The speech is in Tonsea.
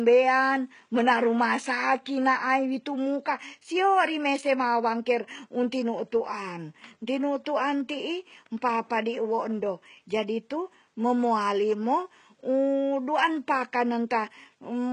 mbean mena ruma saki naai wi tumungka sio rimae si mawang ker un tinutuan tinutuan tii mpa padi wondo jadi tu momoali mo u duan pakan nenta um